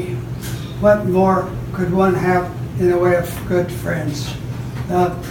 what more could one have in the way of good friends? Uh,